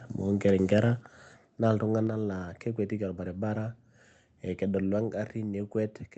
amu inkera naa, iltunganak laa kekwetiki orbaribara ee kedolu engari nekwet,